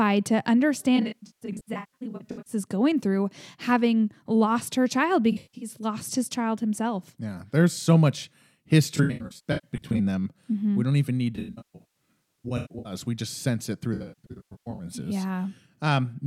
to understand just exactly what Joyce is going through, having lost her child because he's lost his child himself. Yeah, there's so much history and respect between them. Mm-hmm. We don't even need to know what it was. We just sense it through the through the performances. Yeah. Um,